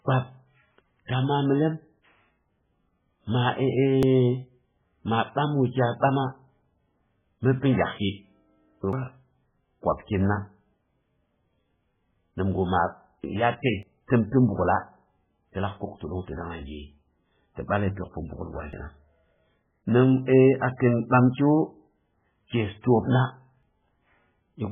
Kpad ta ma millom, ma maa ɓam wakyai, ɓama mi pi gyakki, gi kwa kwabkinna, ningu maa yaar kəi tinpi ɓuk'ula, ti lak kuk tulung ti dangnga gyeyei, ti balle pyoa pi ɓak'ul gwa kenang. Nim akin bamkiwu, kyess təobna, gi